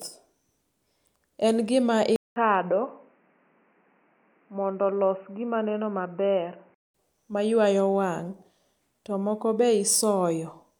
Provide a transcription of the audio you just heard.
En gima ikado mondo olos gima neno maber maywayo wang' to moko be isoyo.